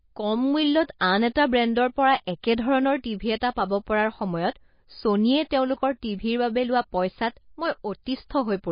কম মূল্যত আন এটা ব্ৰেণ্ডৰ পৰা একেধৰণৰ টিভি এটা পাব পৰাৰ সময়ত ছ'নীয়ে তেওঁলোকৰ টিভিৰ বাবে লোৱা পইচাত মই অতিষ্ঠ হৈ